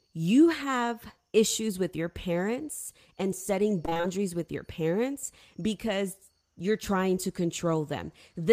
You have issues with your parents and setting boundaries with your parents because you're trying to control them. The